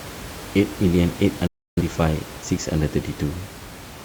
eight million eight hundred five six hundred thirty two